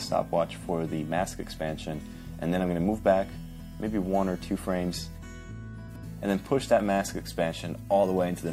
stopwatch for the mask expansion. And then I'm going to move back maybe one or two frames and then push that mask expansion all the way into the